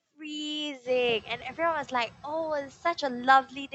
freezing and everyone was like oh such a lovely day